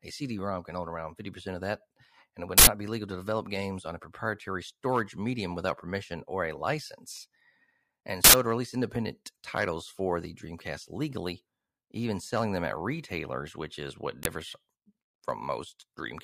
a CD ROM can hold around 50% of that, and it would not be legal to develop games on a proprietary storage medium without permission or a license. And so, to release independent titles for the Dreamcast legally, even selling them at retailers, which is what differs from most Dreamcast